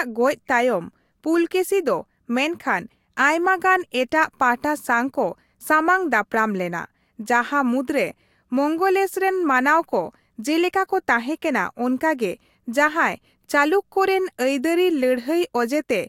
ᱜᱚᱡᱽ ᱛᱟᱭᱚᱢ, ᱯᱩᱞᱚᱠᱮᱥᱤ ᱫᱚ ᱢᱮᱱᱠᱷᱟᱱ ᱟᱭᱢᱟ ᱜᱟᱱ ᱮᱴᱟᱜ ᱯᱟᱦᱚᱴᱟ ᱥᱟᱝ ᱠᱚ ᱥᱟᱢᱟᱝ ᱫᱟᱯᱚᱨᱟᱢ ᱞᱮᱱᱟ, ᱡᱟᱦᱟ ᱢᱩᱫᱽᱨᱮ ᱢᱚᱝᱜᱮᱞᱮᱥᱨᱮᱱ ᱢᱟᱱᱟᱣ ᱠᱚ ᱡᱮᱞᱮᱠᱟ ᱠᱚ ᱛᱟᱦᱮᱸᱠᱟᱱᱟ ᱚᱱᱠᱟ ᱜᱮ ᱡᱟᱸᱦᱟᱭ ᱪᱟᱞᱩᱠᱠᱚ ᱨᱮᱱ ᱟᱹᱭᱫᱟᱹᱨᱤ ᱞᱟᱹᱲᱦᱟᱹᱭ ᱚᱡᱮᱛᱮ